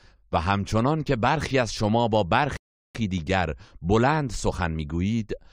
و همچنان که برخی از شما با برخی دیگر بلند سخن میگویید